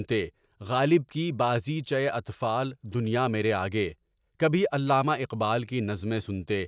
سُنتے غالب کی بازیچے اطفالِ دُنیا میرے آگے کبھی علامہ اقبال کی نظمیں سُنتے